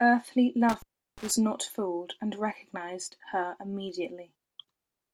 earthly lover was not fooled and recognized her immediately.